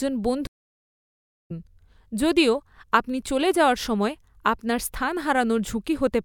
একজন বন্ধু যদিও আপনি চলে যাওয়ার সময় আপনার স্থান হারানোর ঝুঁকি হতে